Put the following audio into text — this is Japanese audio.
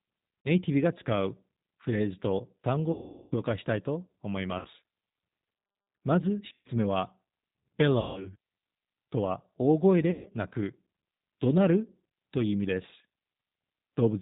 ネイティブが使うフレーズと単語紹介したいと思います。まず一つ目は Bellow とは大声で鳴く、怒鳴るという意味です。動物